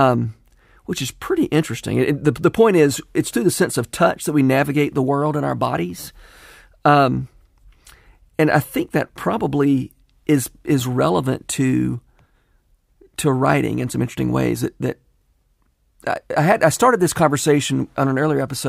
Um, which is pretty interesting. It, the, the point is, it's through the sense of touch that we navigate the world and our bodies. Um, and I think that probably is is relevant to to writing in some interesting ways that that I had I started this conversation on an earlier episode